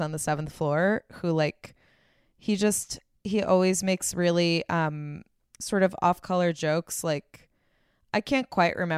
on the seventh floor, who like he just he always makes really um sort of off color jokes. Like I can't quite remember,